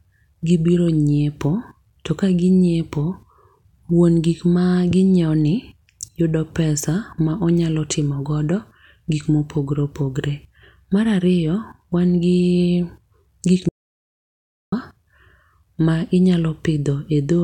gibiro nyiepo. To ka ginyiepo wuon gik ma ginyiewoni yudo pesa ma onyalo timo godo gik mopogore opogore. Mar ariyo, wan gi gik ma inyalopidho e